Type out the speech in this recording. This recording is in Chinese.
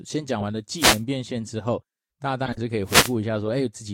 先讲完了技能变现之后，大家当然是可以回顾一下，说，哎，自己有